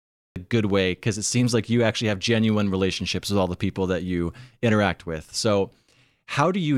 the good way because it seems like you actually have genuine relationships with all the people that you interact with. So how do you